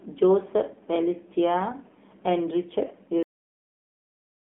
Joseph Balestier and Richard Eric Holttum